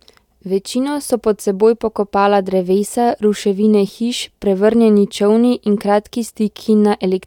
Večino so pod seboj pokopala drevesa, ruševine hiš, prevrnjeni čolni in kratki stiki na